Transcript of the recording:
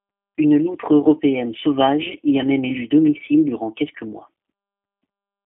Une loutre européenne sauvage y a même élu domicile durant quelques mois.